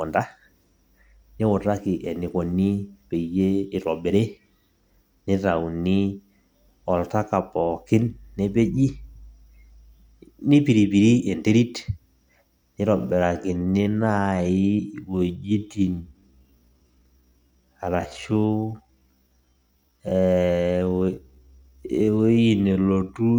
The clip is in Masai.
niutaki enikoni peyie itobiri, nitauni oltaka pookin nepeji, nipiripiri enterit, nitobirakini nai iwuejiting arashu eh ewoi nelotu